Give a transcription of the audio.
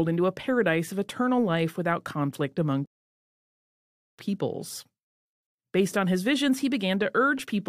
into a paradise of eternal life without conflict among peoples. Based on his visions, he began to urge people